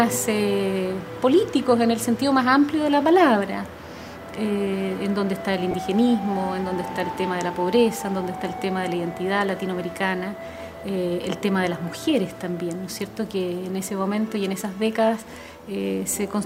eh, políticos en el sentido más amplio de la palabra, eh, en dónde está el indigenismo, en dónde está el tema de la pobreza, en dónde está el tema de la identidad latinoamericana, eh, el tema de las mujeres también, ¿no es cierto? Que en ese momento y en esas décadas eh, se